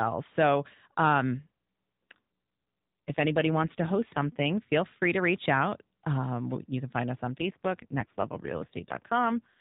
well. So um, if anybody wants to host something, feel free to reach out. Um, you can find us on Facebook, nextlevelrealestate.com.